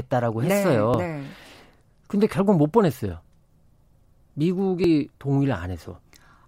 네, 했어요. 네, 네. 근데 결국 못 보냈어요. 미국이 동의를 안 해서.